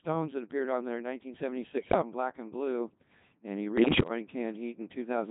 Stones that appeared on their 1976 album Black and Blue, and he rejoined Canned Heat in